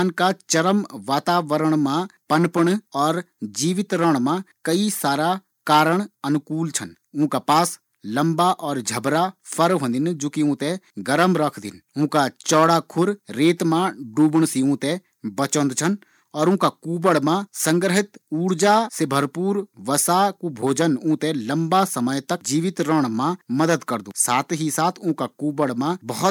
का वातावरण मा पनपण और जीवित रेण का वास्ता कई सारा कारण अनुकूल छन ऊंट का चौड़ा पैर वे ते रजिस्टन मा हिटण मा मदद करदिन, ऊंट का पास वसा की एक थैली होंदी जैमा उ भोजन और पाणी ते संग्रहित